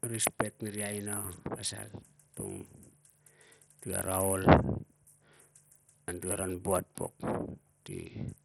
Respect niri aina ka pasal tung ti kara ol anti karan buat pok ti